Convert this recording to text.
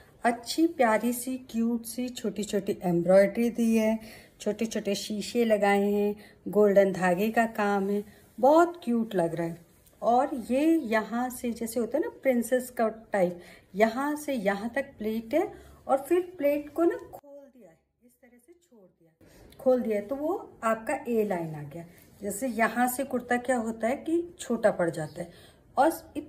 अच्छी प्यारी सी क्यूट सी छोटी छोटी एम्ब्रॉयडरी दी है छोटे छोटे शीशे लगाए हैं गोल्डन धागे का काम है बहुत क्यूट लग रहा है और ये यहाँ से जैसे होता है ना प्रिंसेस का टाइप यहाँ से यहाँ तक प्लेट है और फिर प्लेट को ना खोल दिया है इस तरह से छोड़ दिया खोल दिया है तो वो आपका ए लाइन आ गया जैसे यहाँ से कुर्ता क्या होता है कि छोटा पड़ जाता है और